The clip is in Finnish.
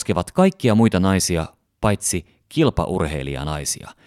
koskevat kaikkia muita naisia paitsi kilpaurheilijanaisia.